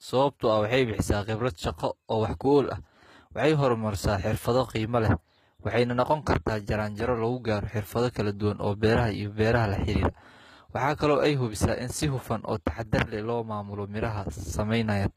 ururiyo qashinka dabiiciga ah sida caleemaha, cawska, hilibka aan sunta lahayn, iyo cuntooyinka qashinka ah ee guryaha ka yimaada si loo sameeyo compost-ka, taas oo ah bacriminta dabiiciga ah ee dhulka lagu qurxiyo ama